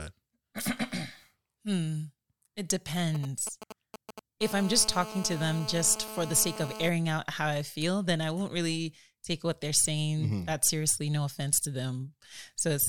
that? hmm. It depends if I'm just talking to them just for the sake of airing out how I feel, then I won't really take what they're saying mm-hmm. that seriously. No offense to them. So it's